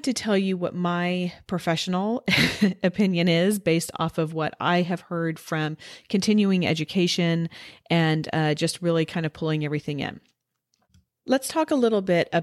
to tell you what my professional opinion is based off of what I have heard from continuing education and uh, just really kind of pulling everything in. Let's talk a little bit